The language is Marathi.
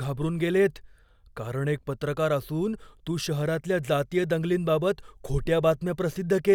घाबरून गेलेत, कारण एक पत्रकार असून तू शहरातल्या जातीय दंगलींबाबत खोट्या बातम्या प्रसिद्ध